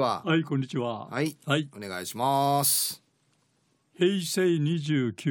ははいこんにちははい、はい、お願いします平成29